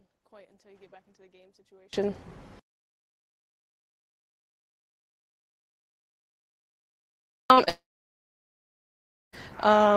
quite until you get back into the game situation. Um, Um,